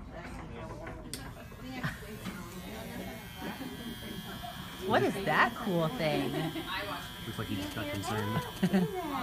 what is that cool thing? Looks like you just got concerned.